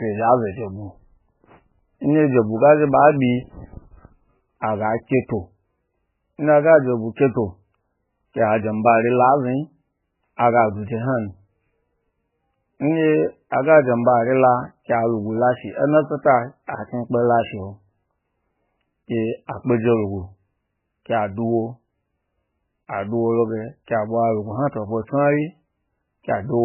fiyo, aɗye a ze jebu nɗye jebu ga zhi ba byi aga keto nɗye, aga jebu keto ke a jem bari la zni aga dije hnan, nɗye aga’ jem bari la ke a lugu lashi e natse ta, a chnikpe la shi’o ke a kpe’je lugu ke a duwo, a duwo loge kee a ɓwa lugu hna to kpo’o chnwa wyi a de